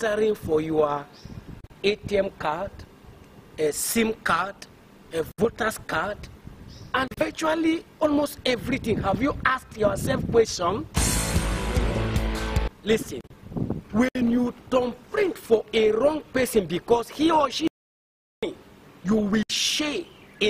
for your ATM card, a SIM card, a voter's card, and virtually almost everything? Have you asked yourself question? Listen, when you thumbprint for a wrong person because he or she money, you will share